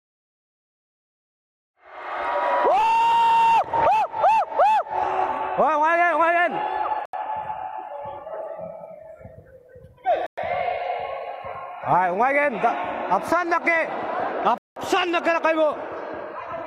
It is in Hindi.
ngay ngay ngay ngay ngay ngay ngay ngay ngay ngay ngay